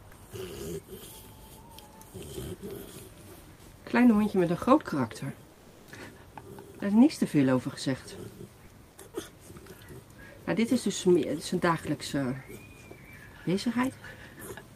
Klein hondje met een groot karakter. Daar is niks te veel over gezegd. Nou, dit is dus zijn dagelijkse Bezigheid?